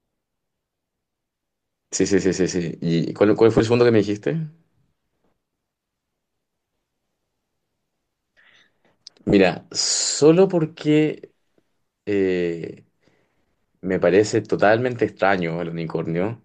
Sí, sí, sí, sí, sí. ¿Y cuál, cuál fue el segundo que me dijiste? Mira, solo porque eh, me parece totalmente extraño el unicornio.